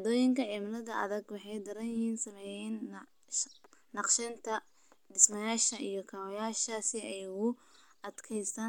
dhacdooyinka cimilada aadka u daran waxay saameeyaan naqshadaynta dhismayaasha iyo kaabayaasha si ay ugu adkaystaan